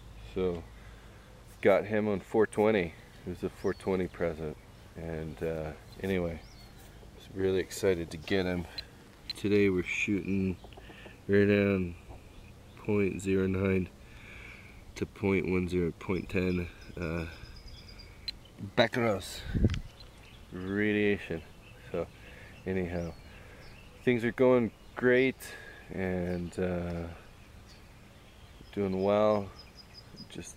So got him on 420. It was a 420 present. And uh, anyway, was really excited to get him today we're shooting right around 0.09 to 0.10, 0.10 uh, becquerels radiation. So anyhow, things are going great and uh, doing well. Just